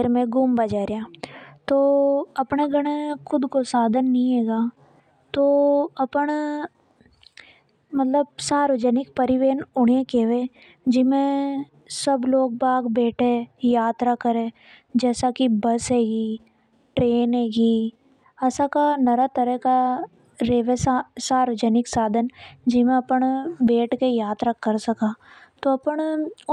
में गुम्बा जा रिया और अपने पास कूद का सादन नि हेगआ। तो अपन वहां पे सार्वजनिक परिवहन या साधन को ये तो जाना ही है। ये वे साधन होवे जिनमे सब लोग बैठकर यात्रा करे। जसा की बस होगी ट्रेन है आसा का नरा तरह का सार्वजनिक साधन रेवे जो घणा काम का है। अपन ने इन साधन में घनों ध्यान रख नो चाव जैसा की